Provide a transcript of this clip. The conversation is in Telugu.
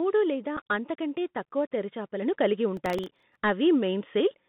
మూడు లేదా అంతకంటే తక్కువ తెరచాపలను కలిగి ఉంటాయి, అవి మెయిన్ సెయిల్,